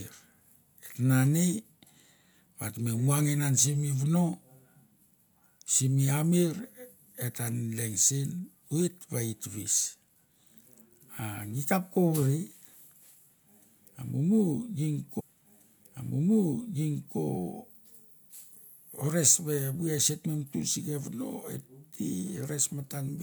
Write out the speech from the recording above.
nane va te me muang an sim vono, simi amir et ta deng sen oit va e i ta ves. A gi kap ko vore, a mumu gink ko res va evoi ese et me mutur si ke vono, et te res matan be